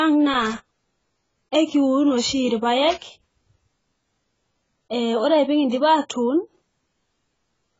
ang naa ekiun oshi ilpaek, ee ore pee kidip atuun